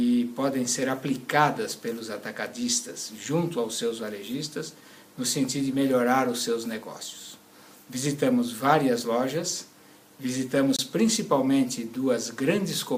que podem ser aplicadas pelos atacadistas junto aos seus varejistas no sentido de melhorar os seus negócios. Visitamos várias lojas Visitamos principalmente duas grandes